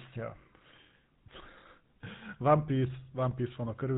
Odyssey. One Piece, One Piece fanok